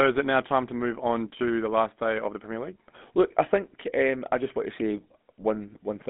is it now time to move on to the last day of the Premier League? Look, I think um, I just want to say one one thing